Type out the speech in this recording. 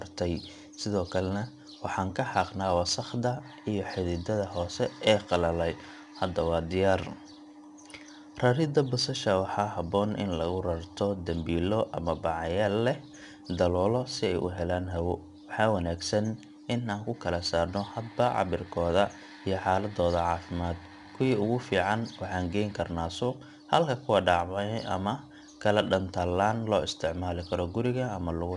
hartay, sidoo kalena waxaan ka xaaqnaa wasakhda iyo xididdada hoose ee qallalay. Hadda waa diyaar. Raridda basasha waxaa habboon in lagu rarto dambiilo ama bacyaal leh daloolo si ay u helaan hawo. Waxaa wanaagsan in aan ku kala saarno hadba cabbirkooda iyo xaaladdooda caafimaad. Kuwii ugu fiican waxaan geyn karnaa suuq, halka kuwa dhaawacmay ama kala dhantaalan loo isticmaali karo guriga ama lagu